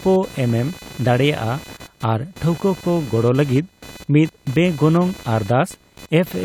ᱮᱢ ᱮᱢ ᱫᱟᱲᱮᱭᱟᱜᱼᱟ ᱟᱨ ᱯᱟᱹᱴᱷᱣᱟ ᱠᱚ ᱜᱚᱲᱚ ᱞᱟᱹᱜᱤᱫ ᱢᱤᱫ ᱵᱮᱜᱚᱱᱚᱝ ᱟᱨᱫᱟᱥ ᱮᱯᱷ